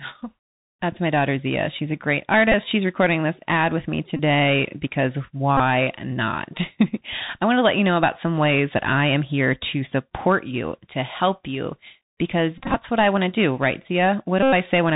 that's my daughter Zia. She's a great artist. She's recording this ad with me today because why not? I want to let you know about some ways that I am here to support you, to help you, because that's what I want to do, right, Zia? What do I say when